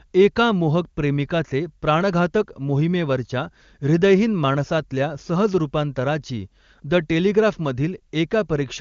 'एका मोहक प्रेमिकाचे प्राणघातक मोहिमेवरच्या हृदयहीन माणसातल्या सहज रूपांतरा'ची 'द टेलिग्राफ'मधील एका